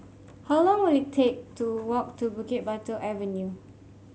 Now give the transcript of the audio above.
how long will it take to walk to Bukit Batok Avenue